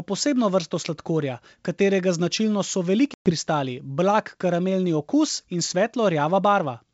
posebno vrsto sladkorja, katerega značilnost so veliki kristali, blag karamelni okus in svetlo rjava barva.